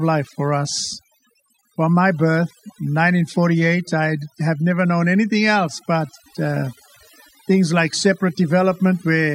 life for us. From my birth, 1948, I have never known anything else but uh, things like separate development, where